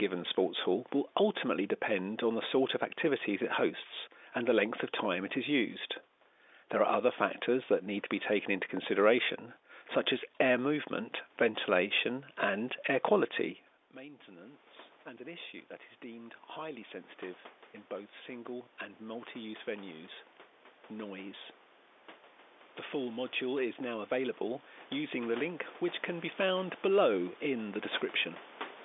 given sports hall will ultimately depend on the sort of activities it hosts and the length of time it is used. There are other factors that need to be taken into consideration, such as air movement, ventilation, and air quality, maintenance, and an issue that is deemed highly sensitive in both single and multi use venues noise. The full module is now available using the link which can be found below in the description.